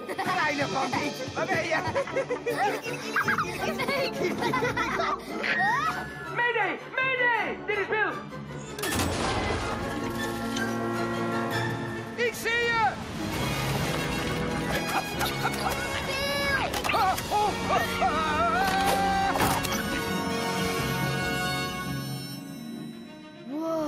Kleine die. waar ben je? Mayday, Mayday, dit is Bill. Ik zie je! Bill! Oh, oh, oh,